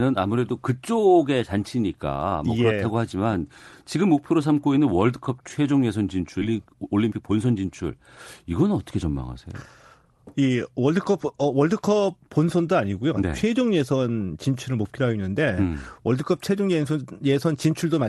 아무래도 그쪽의 잔치니까 뭐 예. 그렇다고 하지만 지금 목표로 삼고 있는 월드컵 최종 예선 진출이라든가 올리, 올림픽 본선 진출 이건 어떻게 전망하세요? 이 월드컵 어, 월드컵 본선도 아니고요. 네. 최종 예선 진출을 목표로 했는데 음. 월드컵 최종 예선 예선 진출도